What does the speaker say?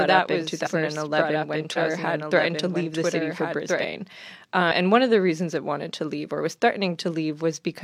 that was first brought up in 2011 when Twitter had threatened to leave the city for Brisbane. Um, and one of the reasons it wanted to leave or was threatening to leave was because